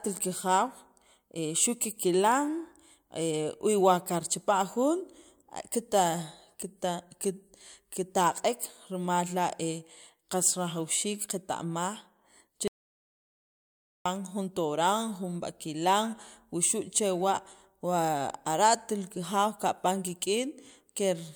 li kijaw he xu' kikila'n, e y wa kirchapa' jun kita kita, ki, kitaq'ek rimal la' qas rajawxiik qeta'maj chech qachapan, jun toran, jun b'akilan wuxu' chewa', wa ara't li kijaw kapan kik'in ker